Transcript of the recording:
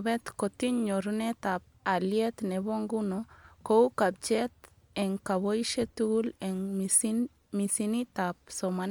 sobet kotiny nyorunetab aliet nebo nguno, kou kabjeet eng koboishet tugul eng misinitab somanet